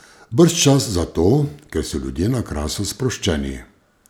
Brž čas zato, ker so ljudje na Krasu sproščeni.